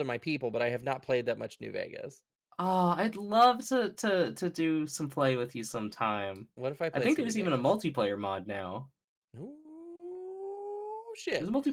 to my people, but I have not played that much New Vegas. Oh, I'd love to to to do some play with you sometime. What if I? I think there's even a multiplayer mod now. Oh shit. There's a multiplayer